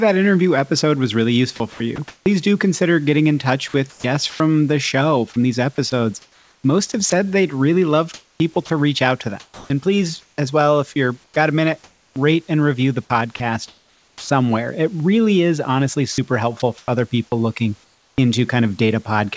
that interview episode was really useful for you. Please do consider getting in touch with guests from the show, from these episodes. Most have said they'd really love people to reach out to them. And please, as well, if you're got a minute, rate and review the podcast somewhere. It really is honestly super helpful for other people looking into kind of data podcasts